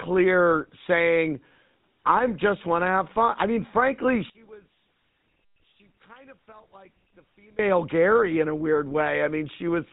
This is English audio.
clear saying, I'm just want to have fun. I mean, frankly, she was, she kind of felt like the female Gary in a weird way. I mean, she was